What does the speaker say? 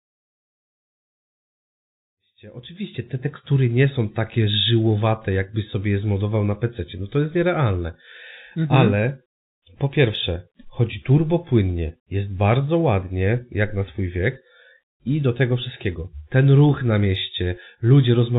ładna. Ja chodzę po mieście, oczywiście te tekstury nie są takie żyłowate, jakbyś sobie je zmodował na PC, no to jest nierealne. Mhm. Ale po pierwsze, chodzi turbo płynnie, jest bardzo ładnie jak na swój wiek, i do tego wszystkiego ten ruch na mieście, ludzie